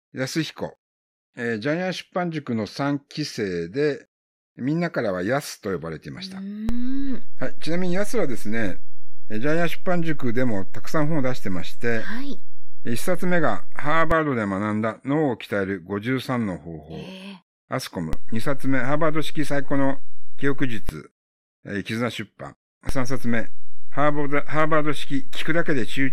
康彦。えー、ジャイアン出版塾の3期生で、みんなからはヤスと呼ばれていました。はい、ちなみにヤスはですね、ジャイアン出版塾でもたくさん本を出してまして、はい、1冊目がハーバードで学んだ脳を鍛える53の方法、えー、アスコム。2冊目、ハーバード式最高の記憶術、え絆出版。3冊目、ハーバード、ハーバード式聞くだけで集